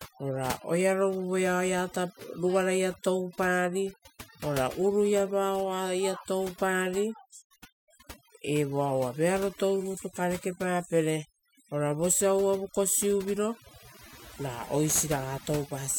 ora oeravu voeao oea ruvaraia toupari ora uruia vao oaia toupari, evoa uva. Vearo tourutu karekepapere ora vosia uvavu kosiuviro ra oisiraga toupasia